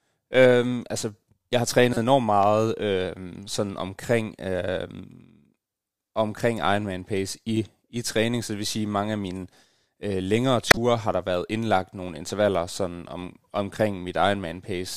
Øhm, altså, jeg har trænet enormt meget øh, sådan omkring, øh, omkring Ironman Pace i, i træning, så det vil sige, mange af mine øh, øh, længere ture har der været indlagt nogle intervaller sådan om, omkring mit man pace.